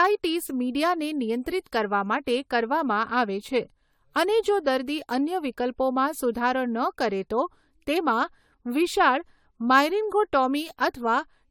otitis મીડિયાને નિયંત્રિત કરવા માટે કરવામાં આવે છે, અને જો દર્દી અન્ય વિકલ્પોમાં સુધારો ન કરે તો તેમાં વિશાળ માયરીન્ગોટોમી અથવા